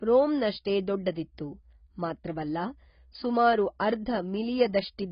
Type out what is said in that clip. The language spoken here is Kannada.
ರೋಮ್‌ನಷ್ಟೇ ದೊಡ್ಡದಿತ್ತು, ಮಾತ್ರವಲ್ಲ, ಸುಮಾರು ಅರ್ಧ ಮಿಲಿಯದಷ್ಟಿದ್ದ